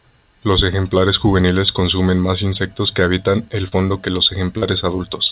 Los ejemplares juveniles consumen más insectos que habitan el fondo que los ejemplares adultos.